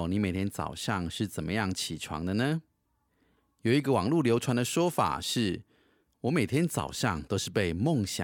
你每天早上是怎么样起床的呢？有一个网络流传的说法是，我每天早上都是被梦想